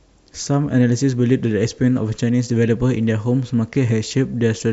some analysts believe that the experience of Chinese developers in their homes market has shaped their